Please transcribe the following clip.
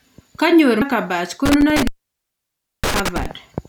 konyoru zuckerberg